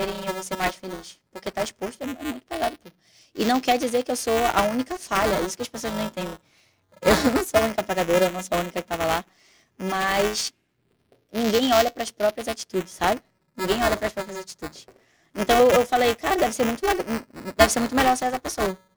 verem e eu vou ser mais feliz? Porque tá exposto é, é muito pesado, pô. E não quer dizer que eu sou a única falha, é isso que as pessoas não entendem. Eu não sou a única pagadora, eu não sou a única que estava lá, mas ninguém olha para as próprias atitudes, sabe? Ninguém uhum. olha para as próprias atitudes. Então eu, eu, falei, cara, deve ser muito hum, deve ser muito melhor ser essa pessoa.